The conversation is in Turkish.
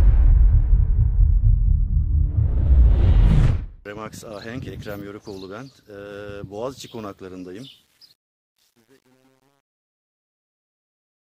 Remax Ahenk, Ekrem Yörükoğlu ben. Ee, Boğaziçi konaklarındayım. Size inanılmaz bir Forlex'in